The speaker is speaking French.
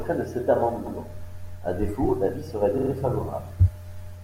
de cet amendement ; à défaut, l’avis serait défavorable.